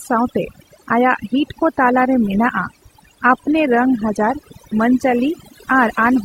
ᱥᱟᱣᱛᱮ ᱟᱭᱟᱜ ᱦᱤᱴ ᱠᱚ ᱛᱟᱞᱟ ᱨᱮ ᱢᱮᱱᱟᱜᱼᱟ 'ᱟᱯᱱᱮ ᱨᱚᱝ ᱦᱟᱡᱟᱨ','ᱢᱚᱱᱪᱚᱞᱤ' ᱟᱨ 'ᱟᱱᱦᱳᱱᱤ'